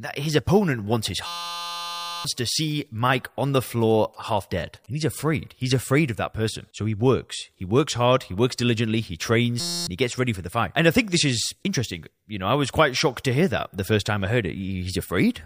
His opponent wants his wants to see Mike on the floor half dead. And he's afraid. He's afraid of that person. So he works. He works hard. He works diligently. He trains and he gets ready for the fight. And I think this is interesting. You know, I was quite shocked to hear that the first time I heard it. He's afraid.